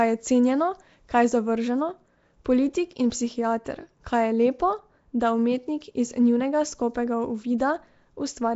je cenjeno, kaj zavrženo, politik in psihiater, kaj je lepo, da umetnik, iz njunega skopega uvida, ustvarja